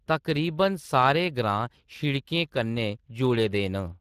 तकरीबन सारे ग्रांऽ सड़कें कन्नै जुड़े दे न।